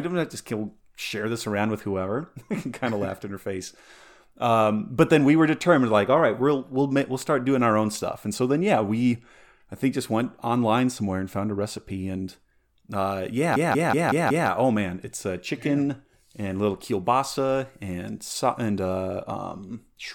don't just share this around with whoever. kind of laughed in her face. Um, but then we were determined, like, all right, we'll we'll we'll start doing our own stuff. And so then, yeah, we, I think, just went online somewhere and found a recipe. And uh, yeah, oh man, it's a chicken yeah. and little kielbasa and so- and uh, um,